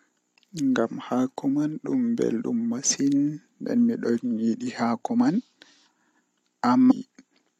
mabbe wakkati bedon joodi haa nder maajum, Amma mi